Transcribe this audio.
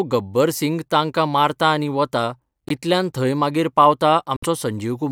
गब्बर सिंग तांकां मारता आनी वता इतल्यान थंय मागीर पावता आमचो संजीव कुमार.